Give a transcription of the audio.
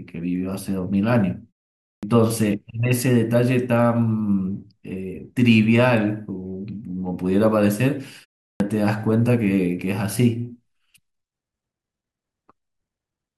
que vivió hace dos mil años. Entonces, en ese detalle tan eh, trivial como, como pudiera parecer, ya te das cuenta que, que es así.